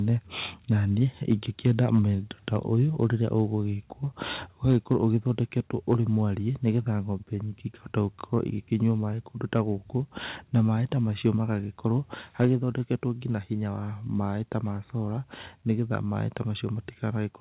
na niĩ ingĩkienda miendwa ta ũyũ, rĩrĩa ũgũgĩĩkwo ũgagĩkorwo ũthondeketwo urĩ mwarie, nĩgĩtha ngombe nyingĩ ikahota gũgĩkorwo ikenyua maĩ kũndũ ta gũkũ. Na mai ta macio magagĩkorwo hagĩthodeketwo nginya hinya wa-mai ta ma solar, nĩgĩtha maĩ ta macio matigagĩkorwo